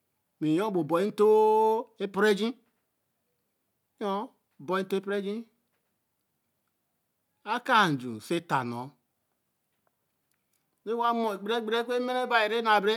bi yoo be orbo nti to epore j̄i. nyoo bo tito epore j̄i. a kaa nj̄u so e ta nu re wa mur e bere gbere o ku emere baī re na be re